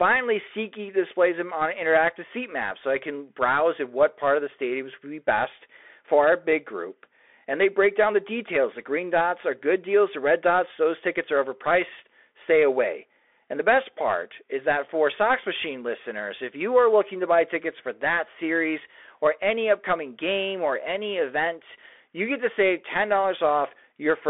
finally, SeatGeek displays them on an interactive seat map so I can browse at what part of the stadiums would be best for our big group. And they break down the details. The green dots are good deals, the red dots, those tickets are overpriced, stay away. And the best part is that for Sox Machine listeners, if you are looking to buy tickets for that series or any upcoming game or any event, you get to save $10 off your